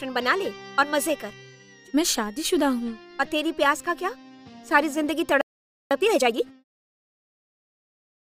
बना ले और मजे कर मैं शादीशुदा हूँ और तेरी प्यास का क्या सारी जिंदगी तड़पती रह जाएगी